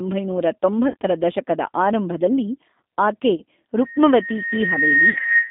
ಒಂಬೈನೂರ ತೊಂಬತ್ತರ ದಶಕದ ಆರಂಭದಲ್ಲಿ ಆಕೆ ರುಕ್ಮವತಿ ಕೀ ಹವೇಲಿ,